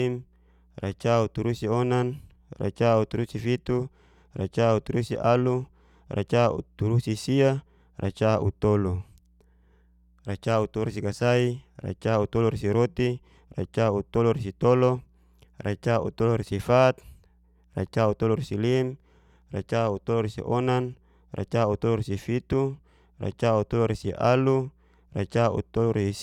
racauturusionan, racauturusifitu, racauturusialu, racauturusisia, racautulo, racautolu rasikasai. racautorasiroti, racautolurasitolu, racautulurasifat, racautolurasilim, racautulurasionan. racautolurasifitu, racautolurasilim, racautoluresionan, racautoluresifitu, racautoluresialu, racautoluresisia,